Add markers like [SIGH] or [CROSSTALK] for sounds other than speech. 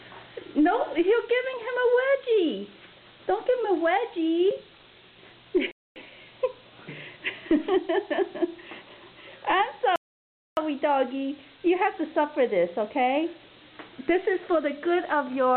No, you're giving him a wedgie. Don't give him a wedgie. [LAUGHS] I'm sorry, doggy. You have to suffer this, okay? This is for the good of your...